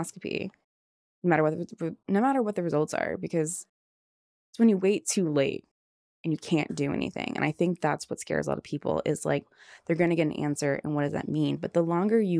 colonoscopy, no matter what the, no matter what the results are, because it's when you wait too late and you can't do anything. And I think that's what scares a lot of people is like they're going to get an answer and what does that mean? But the longer you